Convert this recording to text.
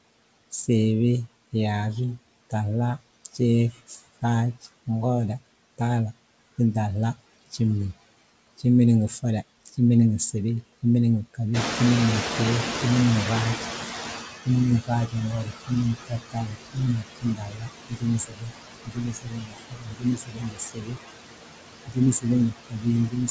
gsiibi, yaabi, gtahla, gjiif, faaj, ngooda, gtahla, gjintahla gjimin, gjimin ngi ffoda, gjimin ngi gsibi, gjimin ngi ghabi, gjimin ngi gtahla, gjimin ngi gjiif, gjimin ngi faaj, gjimin ngi faajigooda, gjimin ngi gtahtaala, gjimin ngi gjintahla, njiminsibi, njiminsibi ngi ffoda, njiminsibi ngi gsibi, njiminsibi ngi ghabi, njiminsibi